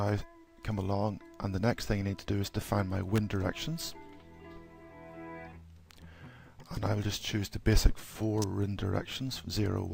now come along and the next thing I need to do is define my wind directions and I will just choose the basic four wind directions 0,